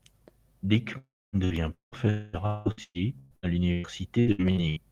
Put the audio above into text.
Dieckmann devient professeur associé à l'université de Munich.